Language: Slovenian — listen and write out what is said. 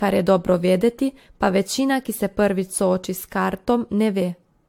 kar je dobro vedeti, pa večina, ki se prvič sooči s kartom ne ve.